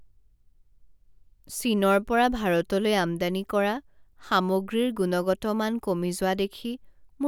চীনৰ পৰা ভাৰতলৈ আমদানি কৰা সামগ্ৰীৰ গুণগত মান কমি যোৱা দেখি